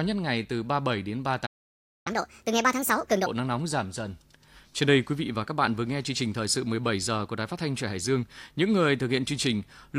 nhất ngày từ 37 đến 38 độ. Từ ngày 3 tháng 6, cường độ nắng nóng giảm dần. Trên đây quý vị và các bạn vừa nghe chương trình thời sự 17 giờ của Đài Phát thanh Trẻ Hải Dương. Những người thực hiện chương trình